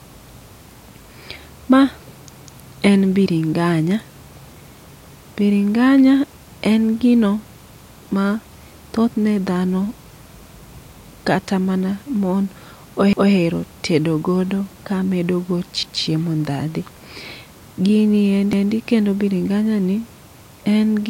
Ma en biringanya, biringanya en gino ma thothne dhano kata mana mon ohero tedo godo ka medo go chiemo ndhadho. Gini endi kendo biringanya ni en